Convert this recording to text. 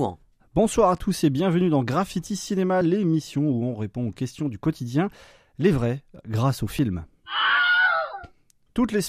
Bonsoir à tous et bienvenue dans Graffiti Cinéma, l'émission où on répond aux questions du quotidien, les vrais, grâce au film. Toutes les